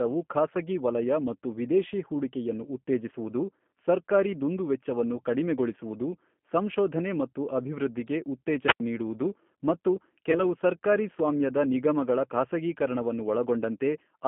ಖಾಸಗಿ ವಲಯ ಮತ್ತು ವಿದೇಶಿ ಹೂಡಿಕೆಯನ್ನು ಉತ್ತೇಜಿಸುವುದು, ಸರ್ಕಾರಿ ದುಂದುವೆಚ್ಚವನ್ನು ಕಡಿಮೆಗೊಳಿಸುವುದು, ಸಂಶೋಧನೆ ಮತ್ತು ಅಭಿವೃದ್ಧಿಗೆ ಉತ್ತೇಜನ ನೀಡುವುದು ಮತ್ತು ಕೆಲವು ಸರ್ಕಾರಿ ಸ್ವಾಮ್ಯದ ನಿಗಮಗಳ ಖಾಸಗೀಕರಣವನ್ನು ಒಳಗೊಂಡಂತೆ